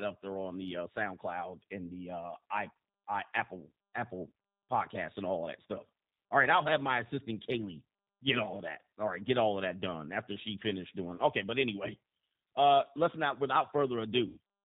up there on the uh, SoundCloud and the uh, I, I Apple Apple podcast and all that stuff. All right, I'll have my assistant Kaylee get all of that. All right, get all of that done after she finished doing. Okay, but anyway, uh, let's not without further ado.